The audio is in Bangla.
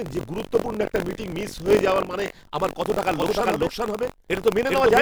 যে গুরুত্বপূর্ণ একটা মিটিং মিস করে যাওয়ায় আমার কত টাকার লোকসান হবে? এটা তো মেনে নেওয়া যায়